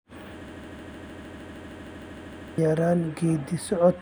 ciyaaraan geeddi-socodka